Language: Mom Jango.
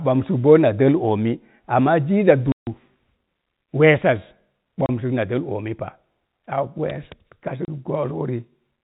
bomsək boo na dəl oomi. Amma ziiza duu we̱e̱saz bomsək na dəl oomi pa. Au koo kave̱e̱s kasək koo ori